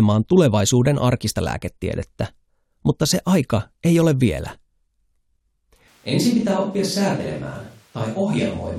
olemaan tulevaisuuden arkista lääketiedettä. Mutta se aika ei ole vielä. Ensin pitää oppia säätelemään tai ohjelmoimaan